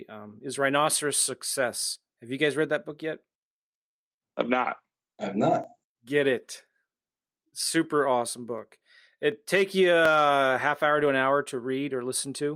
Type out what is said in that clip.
um, is Rhinoceros Success. Have you guys read that book yet? I've not. I've not. Get it. Super awesome book. It take you a half hour to an hour to read or listen to,